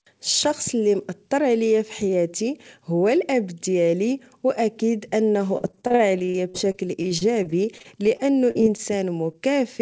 الشخص لي مأتر عليا فحياتي هو الأب ديالي أو أكيد أنه أتر عليا بشكل إيجابي لأنو إنسان مكافح